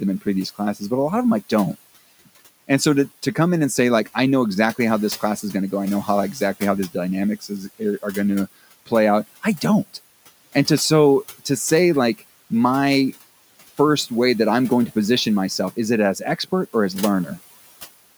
them in previous classes, but a lot of them I don't. And so to, to come in and say, like, I know exactly how this class is going to go, I know how exactly how these dynamics is, are going to play out, I don't. And to so to say, like, my first way that I'm going to position myself is it as expert or as learner?